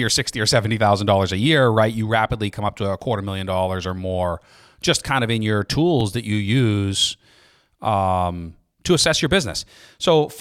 or sixty or seventy thousand dollars a year, right? You rapidly come up to a quarter million dollars or more, just kind of in your tools that you use um, to assess your business. So